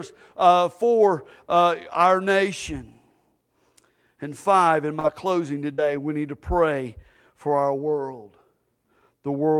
uh, for uh, our nation. And five, in my closing today, we need to pray for our world, the world